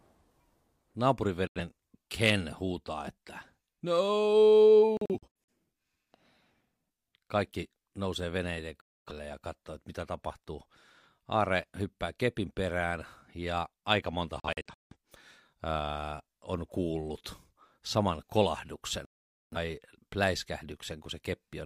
Naapuriveneen Ken huutaa, että No! Kaikki nousee veneiden kannelle ja katsoo, että mitä tapahtuu. Aare hyppää kepin perään ja aika monta haita. Öö, on kuullut saman kolahduksen tai pläiskähdyksen, kun se keppi on